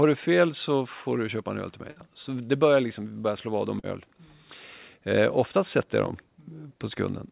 har du fel så får du köpa en öl till mig. Så det börjar liksom börjar slå vad om öl. Eh, oftast sätter jag dem på sekunden.